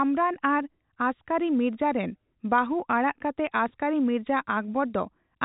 ᱠᱟᱢᱨᱟᱱ ᱟᱨ ᱟᱥᱠᱟᱹᱨᱤ ᱢᱤᱨᱡᱟ ᱨᱮᱱ ᱵᱟᱹᱦᱩ ᱟᱲᱟᱜ ᱠᱟᱛᱮ ᱟᱥᱠᱟᱹᱨᱤ ᱢᱤᱨᱡᱟ ᱟᱠᱵᱚᱨ ᱫᱚ